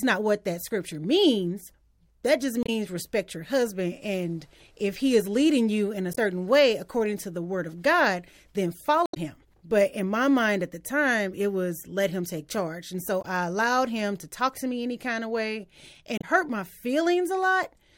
not what that scripture means. That just means respect your husband. And if he is leading you in a certain way, according to the word of God, then follow him. But in my mind at the time, it was let him take charge. And so I allowed him to talk to me any kind of way. And it hurt my feelings a lot